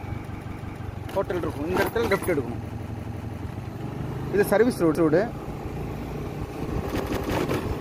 hotel இருக்கும் இந்த இடத்துல லெஃப்ட் எடுக்கணும் இது சர்வீஸ் ரோடு